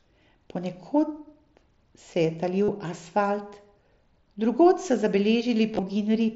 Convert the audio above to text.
Ponekod se je talil asfalt, drugod so zabeležili pogin